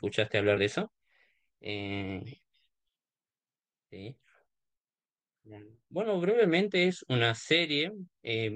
escuchaste hablar de eso. Eh, sí. Claro. Bueno, brevemente es una serie eh,